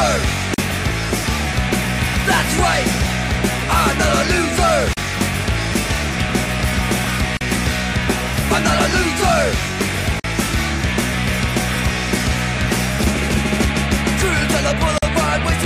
That's right I'm not a loser the boulevard Wasting